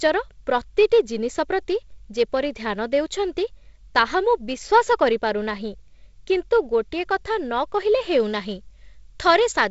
ପ୍ରତିଟି ଜିନିଷ ପ୍ରତି ଯେପରି ଧ୍ୟାନ ଦେଉଛନ୍ତି, ତାହା ମୁଁ ବିଶ୍ୱାସ କରିପାରୁ ନାହିଁ, କିନ୍ତୁ ଗୋଟିଏ କଥା ନ କହିଲେ ହେଉନାହିଁ, ଥରେ